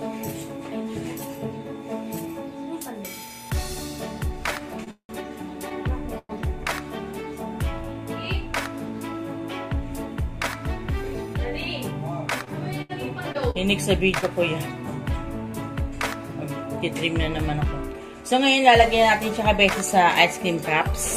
Inik sa video ko yan magti-trim na naman ako. So, ngayon, lalagyan natin siya kabeso sa ice cream cups.